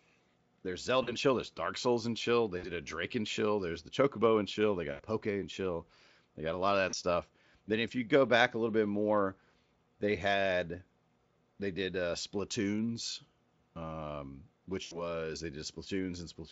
There's Zelda Chill. There's Dark Souls and Chill. They did a Drake and Chill. There's the Chocobo and Chill. They got Poke and Chill. They got a lot of that stuff. Then if you go back a little bit more, they had they did uh, Splatunes. Um, which was they did Splatunes and Splatoon